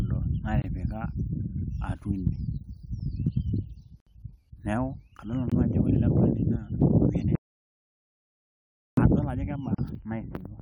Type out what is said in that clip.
natipika atua ine neeku kadol nanu ajo ore ele tung'ani naa iropiyiani adol ajo kebaa